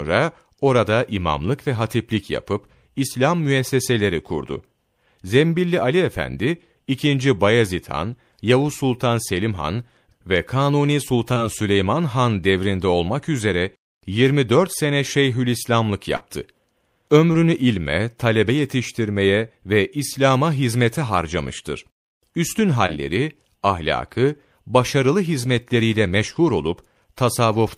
sonra orada imamlık ve hatiplik yapıp İslam müesseseleri kurdu. Zembilli Ali Efendi, 2. Bayezid Han, Yavuz Sultan Selim Han ve Kanuni Sultan Süleyman Han devrinde olmak üzere 24 sene Şeyhülislamlık yaptı. Ömrünü ilme, talebe yetiştirmeye ve İslam'a hizmete harcamıştır. Üstün halleri, ahlakı, başarılı hizmetleriyle meşhur olup, tasavvufta